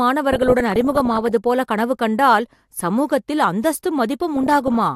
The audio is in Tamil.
பிரபலமானவர்களுடன் அறிமுகம் ஆவது போல கனவு கண்டால், சமூகத்தில் அந்தஸ்தும் மதிப்பும் உண்டாகுமா...